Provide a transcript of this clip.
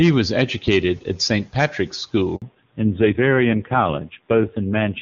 He was educated at Saint Patrick's School and Xaverian College, both in